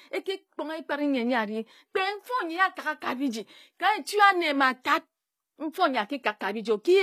e ki tong ekpe i nne nji ari kpe nfo nyi yee a kaghha ka biji a ki tonghe ekpak nne nji a ri koh etu ane ma tat mfo nyi a kik ka biji o ki